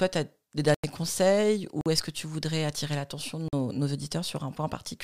tu as des derniers conseils ou est-ce que tu voudrais attirer l'attention de nos, auditeurs sur un point particulier